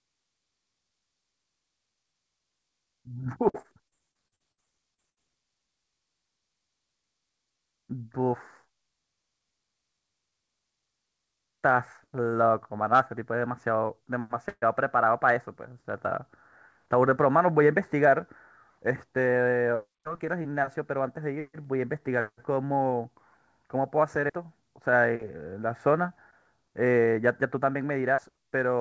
Buf, buf, estás loco, mano. Ese tipo es demasiado, demasiado preparado para eso, pues. O sea, está, está burda. Pero, mano, voy a investigar. Este, no quiero ir al gimnasio, pero antes de ir voy a investigar cómo, cómo puedo hacer esto. O sea, eh, la zona. Eh, ya, ya tú también me dirás, pero